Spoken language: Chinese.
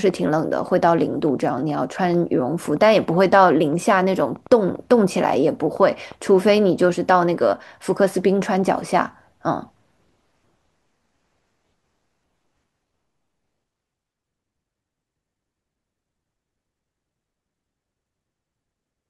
是挺冷的，会到零度这样，你要穿羽绒服，但也不会到零下那种冻冻起来也不会，除非你就是到那个福克斯冰川脚下。嗯。